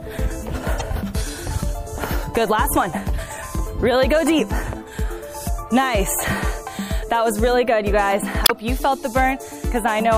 Good, last one. Really go deep. Nice. That was really good, you guys. I hope you felt the burn, because I know